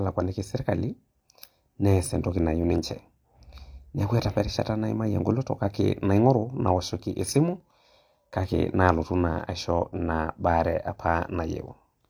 kelakwakini serkeli neas entoki nayieu ninche ,neaku eeata apa nkolongi naimayie ngoloto, naingoru naoshoki esimu, kake nalotu naa aisho baare apa nayieu.